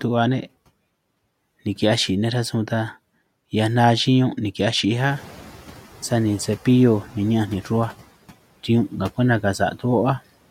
tu'hua ne' ni ki'hiaj chi'ij nej rasun ta hiaj na chi'i ñun' ni ki'hiaj chi'ij áj, sani sepillo ni ni'ñanj nin' rruhuaj riñun' ka kwenta ka sa' tuhuo' áj.